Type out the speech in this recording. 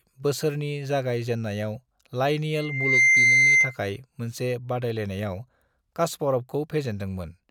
बोसोरनि जागाय जेननायाव लाइनियल मुलुग बिमुंनि थाखाय मोनसे बादायलायनायाव कास्पर'वखौ फेजेनदों मोन,